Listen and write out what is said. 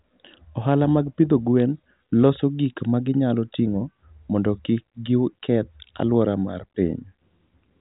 Ohala mag pidho gwen loso gik ma ginyalo ting'o mondo kik giketh alwora mar piny.